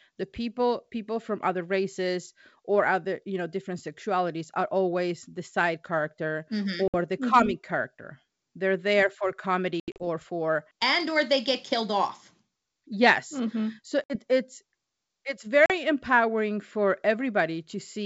the people people from other races or other you know different sexualities are always the side character mm-hmm. or the mm-hmm. comic character they're there for comedy or for and or they get killed off. Yes. Mm-hmm. So it it's it's very empowering for everybody to